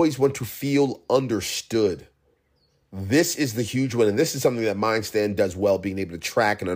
want to feel understood. This is the huge one. And this is something that MindStand does well, being able to track and